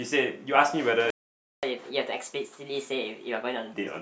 say you ask me whether if you have to explicitly say you're going on a date or